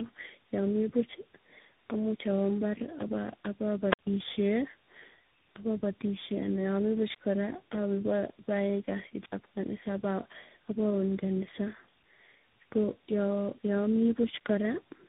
yamii puuchi amuuch awoo mbari, apa apapatishie, apapatishie ane yamii puuch kora awee payai kasiot ap kanisa pa apaun kanisa. Ko yaa yaamii puuch kora,